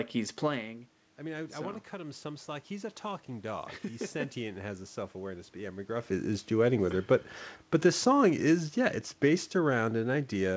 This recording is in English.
like he's playing. I mean, I, so. I want to cut him some slack. He's a talking dog. He's sentient and has a self awareness. But yeah, McGruff is, is duetting with her. But but this song is yeah, it's based around an idea.